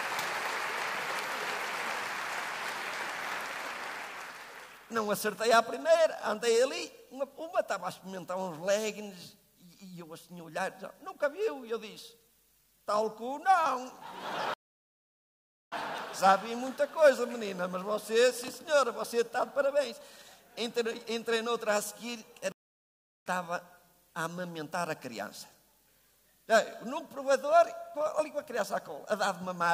não acertei à primeira, andei ali, uma, estava a experimentar uns leggings e, e eu assim a olhar, já, nunca viu, e eu disse, tal cu não. já vi muita coisa, menina, mas você, sim senhora, você está de parabéns. Entrei, entrei noutra a seguir, estava a amamentar a criança. Num provador, ali com a criança à cola, a dar de mamar